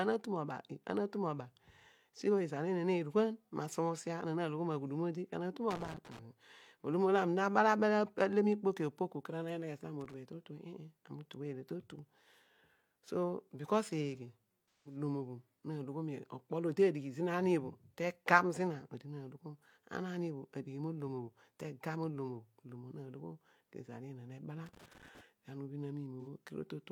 na ubhin amiim obho kedio totu